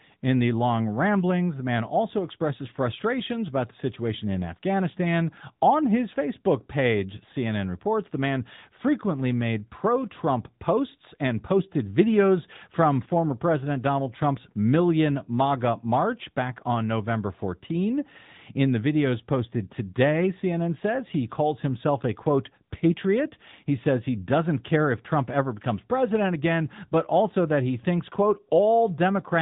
In the long ramblings, the man also expresses frustrations about the situation in Afghanistan. On his Facebook page, CNN reports the man frequently made pro Trump posts and posted videos from former President Donald Trump's Million MAGA March back on November 14. In the videos posted today, CNN says he calls himself a quote, patriot. He says he doesn't care if Trump ever becomes president again, but also that he thinks, quote, all Democrats